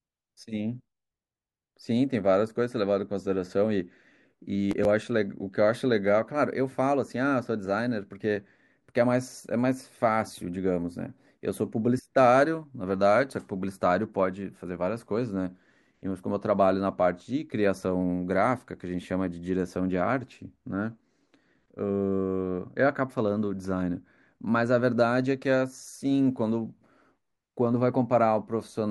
Sim. Sim, tem várias coisas a ser levado em consideração e, e eu acho le- o que eu acho legal, claro, eu falo assim, ah, sou designer porque porque é mais é mais fácil, digamos, né? Eu sou publicitário, na verdade, só que publicitário pode fazer várias coisas, né? E mas como eu trabalho na parte de criação gráfica, que a gente chama de direção de arte, né? Ahn, eu acabo falando designer. Mas a verdade é que é assim, quando quando vai comparar o profissional,